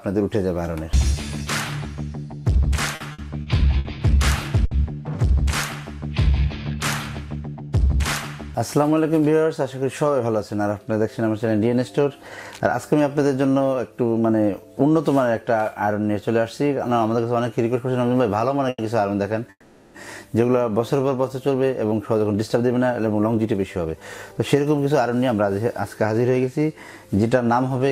আপনাদের উঠে যাবে আরনের আসসালামু আলাইকুম ভিউয়ার্স আশা করি সবাই ভালো আছেন আর আপনারা দেখছেন আমার চ্যানেল ডিএনএ স্টোর আর আজকে আমি আপনাদের জন্য একটু মানে উন্নত মানের একটা আয়রন নিয়ে চলে আসছি কারণ আমাদের কাছে অনেক রিকোয়েস্ট করছেন ভাই ভালো মানের কিছু আয়রন দেখেন যেগুলো বছর পর বছর চলবে এবং সহজে কোনো ডিস্টার্ব দেবে না এবং লং জিটে বেশি হবে তো সেরকম কিছু আয়রন নিয়ে আমরা আজকে হাজির হয়ে গেছি যেটার নাম হবে